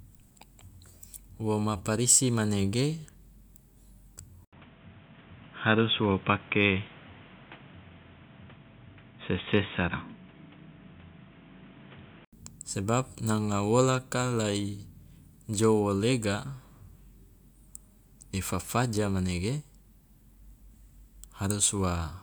Wo parisi manege, harus wo pake sesera. Sebab nanga wolaka la i jo wo lega i fafaja manege harus wa